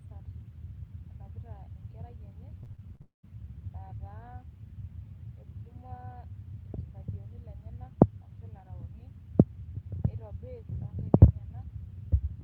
nanapita enkerai enye, aata etudumua irkifagioni lenyenak ashu laraoni nitobir toonkaek enyenak